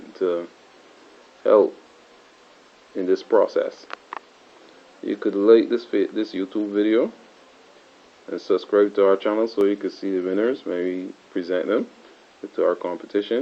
to help in this process. You could like this this YouTube video and subscribe to our channel so you can see the winners when we present them to our competition.